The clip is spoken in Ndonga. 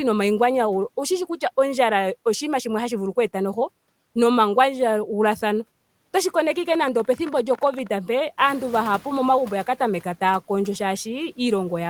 nomanganyangulo. owushishi kutya ondjala oshinima shimwe hashi vulu oku eta noho nomangwandjagulathano. Otoshi koneke ashike nando opethimbo lyo covid mpee. aantu oyendji momagumbo oya ka tameka taya kondjo molwaashoka iilonga oya